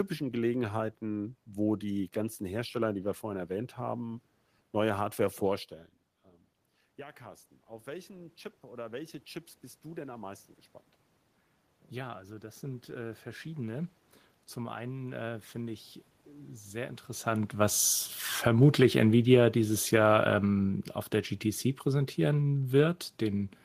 typischen Gelegenheiten, wo die ganzen Hersteller, die wir vorhin erwähnt haben, neue Hardware vorstellen. Ähm, ja, Carsten, auf welchen Chip oder welche Chips bist du denn am meisten gespannt? Ja, also das sind äh, verschiedene. Zum einen äh, finde ich sehr interessant, was vermutlich Nvidia dieses Jahr ähm, auf der GTC präsentieren wird, den